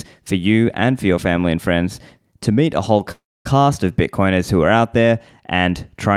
for you and for your family and friends to meet a whole cast of Bitcoiners who are out there and trying